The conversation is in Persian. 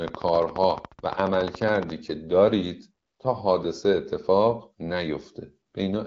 کارها و عمل کردی که دارید تا حادثه اتفاق نیفته به اینا